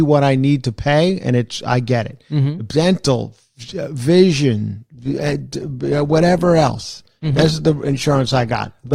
what I need to pay, and it's I get it. Mm-hmm. Dental, vision, uh, whatever else. Mm-hmm. That's the insurance I got. The